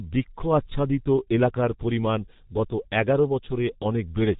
বৃক্ষ আচ্ছাদিত এলাকার পরিমাণ গত এগারো বছরে অনেক বেড়েছে